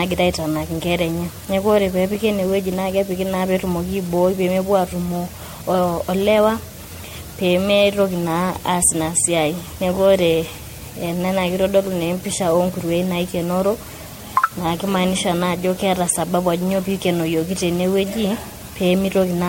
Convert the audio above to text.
egira aitanak nkera enye. Niaku ore pee epiki ene wueji naa kepiki naa pee etumokini aibooi pee mepuo aatumo olewa pee mitoki naa aas ina siai. Niaku ore naa kitodolu naa empisha oo nkuruein naikenoro. Naa kimaanisha naa ajo keeta sababu ajo kainyioo pee eikenoyioki teine wueji pee meitoki naa